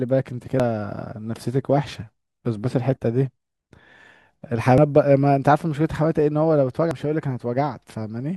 بالك انت كده نفسيتك وحشة بس بس الحتة دي الحيوانات بقى ما انت عارف مشكلة الحيوانات ايه ان هو لو اتوجع مش هيقولك انا اتوجعت فاهماني